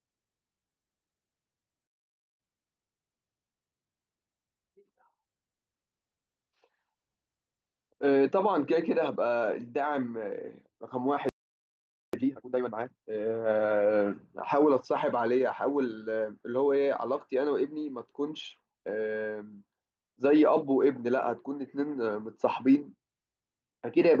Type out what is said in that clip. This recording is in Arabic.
آه، طبعا كده كده هبقى الداعم آه، رقم واحد ليه هكون دايما معاه آه، احاول اتصاحب عليه احاول آه، اللي هو ايه علاقتي انا وابني ما تكونش آه، زي اب وابن لا هتكون اتنين آه، متصاحبين اكيد هيبقى